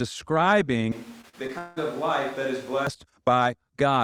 describing the kind of life that is blessed by God.